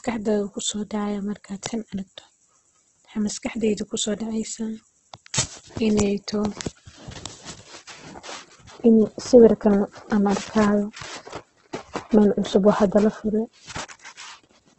maskaxdadha kusodacaya marki aa tan aragto waxaa kuso dacaya in